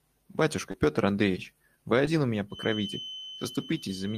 Батюшка Петр Андреич! вы один у меня покровитель; заступитесь за меня